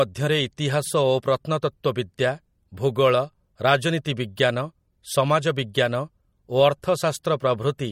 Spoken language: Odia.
ମଧ୍ୟରେ ଇତିହାସ ଓ ପ୍ରତ୍ନତତ୍ତ୍ୱ ବିଦ୍ୟା, ଭୂଗୋଳ, ରାଜନୀତି ବିଜ୍ଞାନ, ସମାଜ ବିଜ୍ଞାନ ଓ ଅର୍ଥଶାସ୍ତ୍ର ପ୍ରଭୃତି